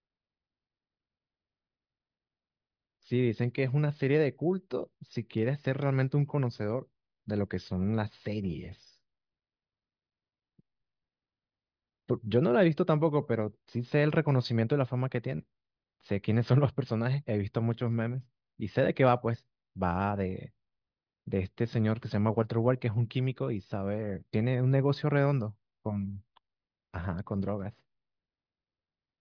sí, dicen que es una serie de culto si quieres ser realmente un conocedor de lo que son las series. Por- Yo no la he visto tampoco, pero sí sé el reconocimiento y la fama que tiene. Sé quiénes son los personajes, he visto muchos memes y sé de qué va, pues. Va de, de este señor que se llama Walter White, que es un químico y sabe, tiene un negocio redondo con, ajá, con drogas.